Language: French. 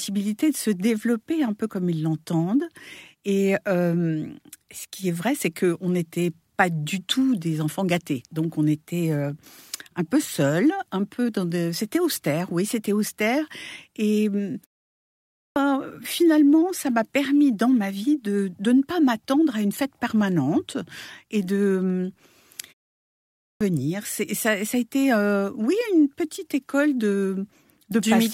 possibilité de se développer un peu comme ils l'entendent. Et euh, ce qui est vrai, c'est qu'on n'était pas du tout des enfants gâtés. Donc on était un peu seul, un peu dans des... C'était austère, oui, c'était austère. Et, ben finalement, ça m'a permis dans ma vie de, de ne pas m'attendre à une fête permanente et de venir. C'est, ça, a été, euh, oui, une petite école de... d'humilité